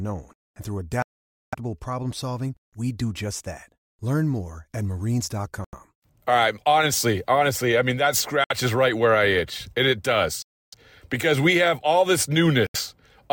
unknown. And through adaptable problem solving, we do just that. Learn more at marines.com. All right, honestly, honestly, I mean, that scratch is right where I itch. And it does. Because we have all this newness